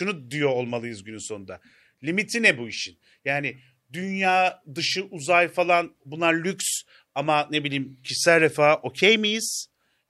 şunu diyor olmalıyız günün sonunda. Limiti ne bu işin? Yani dünya dışı uzay falan bunlar lüks ama ne bileyim kişisel refaha okey miyiz?